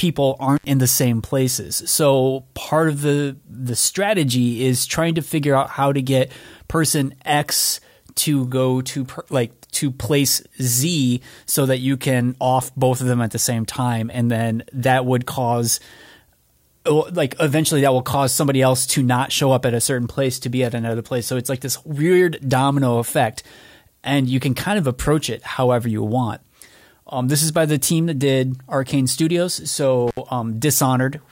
people aren't in the same places. So, part of the, the strategy is trying to figure out how to get person X to go to per, like to place Z so that you can off both of them at the same time, and then that would cause like eventually that will cause somebody else to not show up at a certain place to be at another place. So it's like this weird domino effect, and you can kind of approach it however you want. Um, this is by the team that did Arcane Studios, so um, Dishonored,